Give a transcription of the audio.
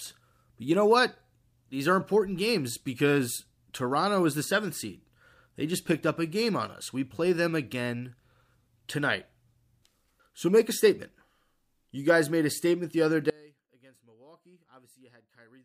But you know what? These are important games because Toronto is the seventh seed. They just picked up a game on us. We play them again tonight. So make a statement. You guys made a statement the other day